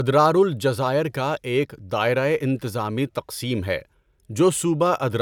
Adrar الجزائر کا ایک دائرۂ انتظامی تقسیم ہے جو صوبہ